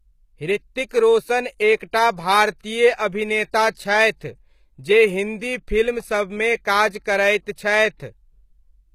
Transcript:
हृतिक रोशन एक टा भारतीय अभिनेता छथि जे हिन्दी फिल्म सबमे काज करैत छथि।